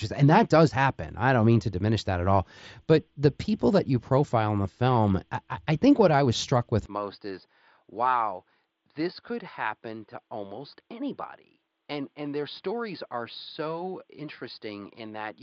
and that does happen. I don't mean to diminish that at all, but the people that you profile in the film, I, I think what I was struck with most is, wow, this could happen to almost anybody and and their stories are so interesting in that